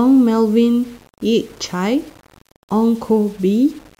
Yong Melvin Yik Chye Ong Koh Bee